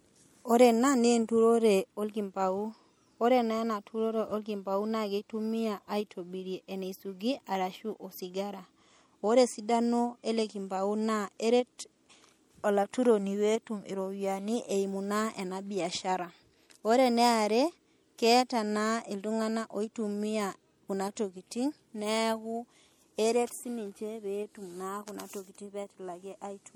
Ore ena na enturore enkumbau ore na ena turore orkimbau na kitumiai aitobirie enaisugi arashu osigara ore esidano elekumbau na eret olaturoni petum iropiyiani eimu na enabiashara ore eniare keeta naa ltunganak oitumia kuna tokitin neaku eret sininche putum kunatokitin petumoki